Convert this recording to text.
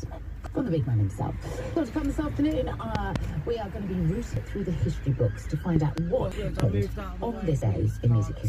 from the big man himself. So to come this afternoon, uh, we are going to be rooting through the history books to find out what happened on this day in music